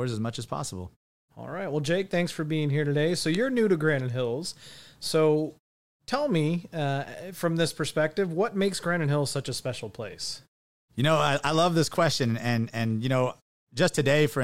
as much as possible. All right. Well, Jake, thanks for being here today. So you're new to Granite Hills. So tell me uh, from this perspective, what makes Granite Hills such a special place? You know, I, I love this question. And, and, you know, just today, for